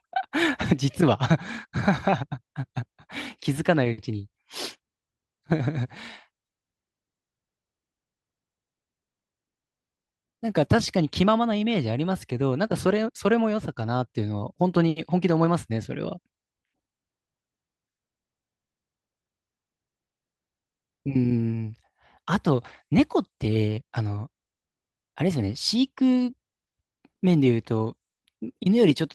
実は 気づかないうちに なんか確かに気ままなイメージありますけど、なんかそれ、それも良さかなっていうのは本当に本気で思いますね、それは。うーん。あと、猫って、あの、あれですよね、飼育面で言うと、犬よりちょっと